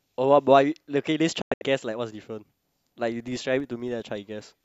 oh uh but okay let's like to guess like what's different like you describe it to me then I try and guess